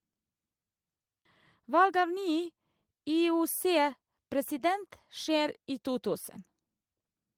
Valg av ny IOC-president skjer i 2000.